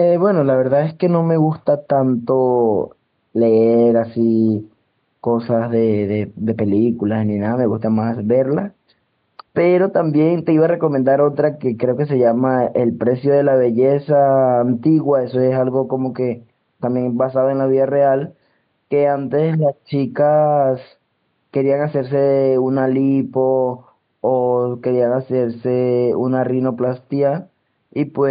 bueno, la verdad es que no me gusta tanto leer así cosas de, de, de películas ni nada, me gusta más verlas. Pero también te iba a recomendar otra que creo que se llama El precio de la belleza antigua. Eso es algo como que también basado en la vida real, que antes las chicas querían hacerse una lipo o querían hacerse una rinoplastia y